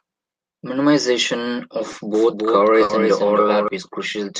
Minimization of both coverage and overlap is crucial to